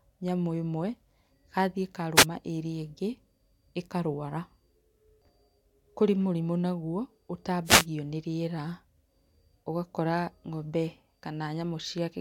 nyamũ ĩmwe, gathiĩ karũma ĩrĩa ĩngĩ ĩkarwara. Kũrĩ mũrimũ naguo ũtambagio nĩrĩera, ũgakora ng'ombe kana nyamũ cia